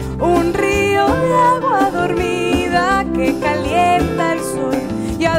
un río de agua dormida que calienta el sol y a